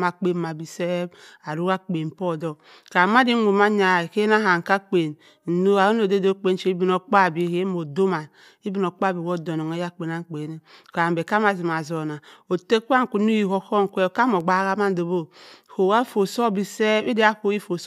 akpen wa su seep aroke akpen kwu dok kan madon nwowa mayia ikannancy ka iki akpen nnok-a onno da idinokpaabyi omo do man ibiinokaabyi omo odo onnong kpa nna kpen kam be akam asi azokbua otte kwaam nn wo ko ohoun kwe odi kowi fott su be seep ida kowi fott